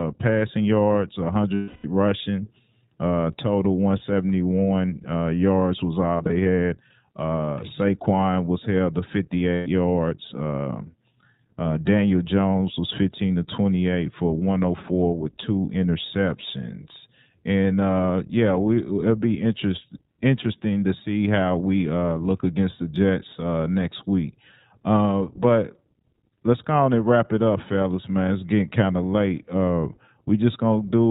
passing yards, 108 rushing, uh, total 171 uh, yards was all they had. Uh, Saquon was held to 58 yards. Um, uh, Daniel Jones was 15 to 28 for 104 with two interceptions. And uh, yeah, we it'll be interesting interesting to see how we uh, look against the Jets uh, next week. Uh, but let's go on and wrap it up, fellas, man. It's getting kind of late. Uh, we just going to do